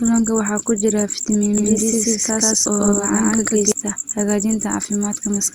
Kalluunka waxaa ku jira fitamiin B6 kaas oo gacan ka geysta hagaajinta caafimaadka